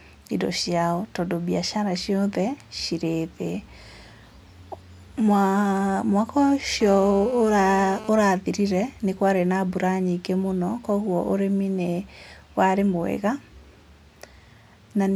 indo ciao. Tondũ mbiacara ciothe cirĩ thĩ. Mwaka ũcio ũrathirire, nĩ kwarĩ na mbura nyingĩ mũno. Koguo ũrĩmi nĩ warĩ mwega, na